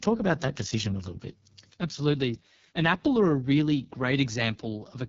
talk about that decision a little bit? Absolutely. And Apple are a really great example of a